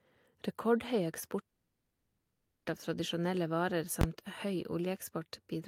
Rekordhøy eksport av tradisjonelle varer samt høy oljeeksport bidro